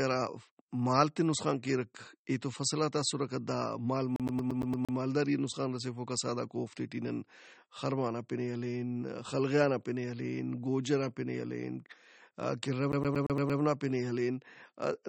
ہرا مالت ئے نسخان کیرک۔ اے تو فصلات آ اسُّرک دا مال مالداری ئے نسخان رسیفوکا سہداراک او۔ اوفتے ٹی نن خرما نا پِن ئے ہلین، خلیغا نا پِن ئے ہلین، گوج ئنا پِن ئے ہلین، کِرّو نا پِن ئے ہلین ا-